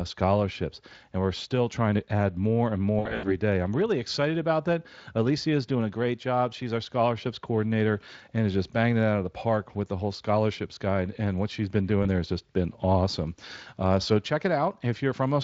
scholarships, and we're still trying to add more and more every day. I'm really excited about that. Alicia is doing a great job. She's our scholarships coordinator and is just banging it out of the park with the whole scholarships guide, and what she's been doing there has just been awesome. Uh, so, check it out if you're from